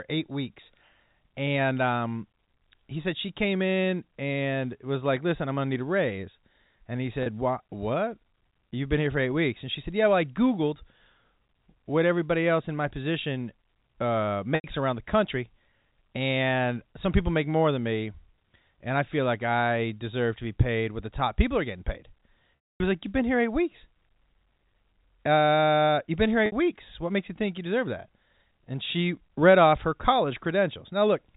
eight weeks, and um, he said she came in and was like, "Listen, I'm gonna need a raise," and he said, "What? What? You've been here for eight weeks?" And she said, "Yeah, well, I googled what everybody else in my position uh, makes around the country." and some people make more than me, and I feel like I deserve to be paid what the top people are getting paid. was like, "You've been here eight weeks. Uh, you've been here eight weeks. What makes you think you deserve that?" And she read off her college credentials. Now, look,